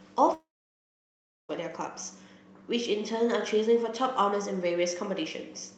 all for their clubs which in turn are chasing for top honours in various competitions